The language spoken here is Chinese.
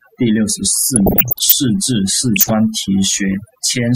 第六十四名，仕至四川提学佥